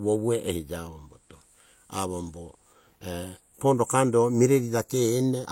vuvue aja avombo eto awo emboto pondo kando ta mirei eto ke eni